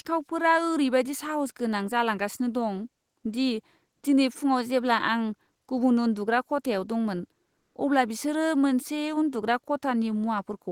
सिखावफोरा ओरैबादि साहसगोनां जालांगासिनो दं दि दिनै फुंआव जेब्ला आं गुबुन उन्दुग्रा खथायाव दंमोन, अब्ला बिसोरो मोनसे उन्दुग्रा खथानि मुवाफोरखौ